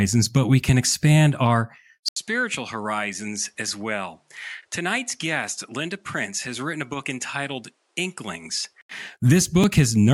but we can expand our spiritual horizons as well. Tonight's guest, Linda Prince, has written a book entitled Inklings. This book has